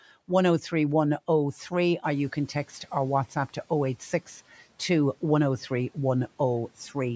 103 103, or you can text or WhatsApp to 0862 103 103.